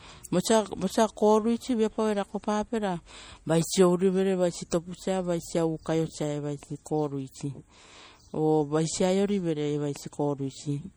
vosa vosa, koruis viapau evakopape ra vaisi ourive vais topusa vaisia ukaiosa evaisi karuisi, a vaisi aiorive evaisi koruisi